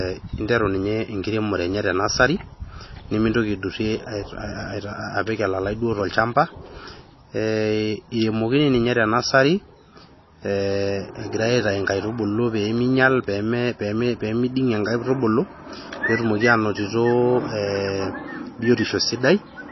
interu ninye enkiremore enye te nursery, nemintoki aidurrie apik elalai duo tolchmba ee iremokini ninye te nursery ee egirai aitayu inkaitubulu pee miding'ie inkaitubulu netumoki anotito biotisho sidai